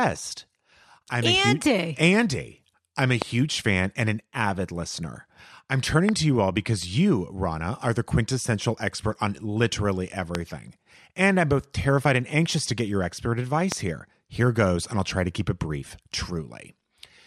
guest. I'm Andy. A Andy. I'm a huge fan and an avid listener. I'm turning to you all because you, Rana, are the quintessential expert on literally everything. And I'm both terrified and anxious to get your expert advice here. Here goes, and I'll try to keep it brief, truly.